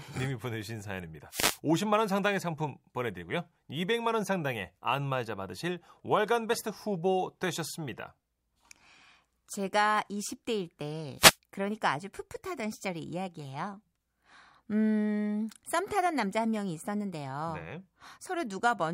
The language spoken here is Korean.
님이 보내주신 사연입니다. 50만 원 상당의 상품 보내드리고요. 200만 원 상당의 안마자 받으실 월간 베스트 후보 되셨습니다. 제가 20대일 때 그러니까 아주 풋풋하던 시절의 이야기예요. 음, 썸 타던 남자 한 명이 있었는데요. 네. 서로 누가 먼저